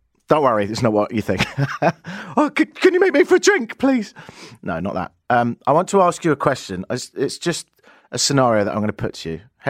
don't worry, it's not what you think. oh, c- can you make me for a drink, please? No, not that. Um, I want to ask you a question. It's, just a scenario that I'm going to put to you.